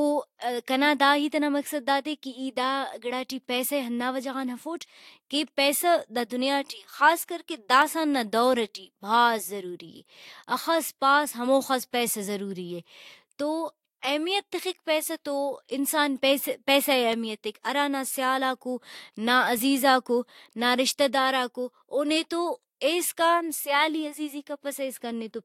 کنے دا ہیت ئنا مقصد دادے کہ ای دا گڑا ٹی پیسہ ئے ہندا وجہ غان ہرفوٹ کہ پیسہ دا دنیا ٹی خاصکر کہ داسہ نا دور ٹی بھاز ضروری اے ہخس پاس ہموخہ پیسہ ضروری اے۔ تو اہمیت تخک پیسہ تو انسان پیسہ پیسہ ئے اہمیت تیک ہرانا سیالاکو نا عزیزاکو نا رشتہ داراکو او نیتون ایسکان سیالی عزیزی کپسہ ایسکان نیتو